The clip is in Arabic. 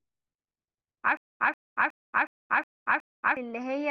عارفه اللي هي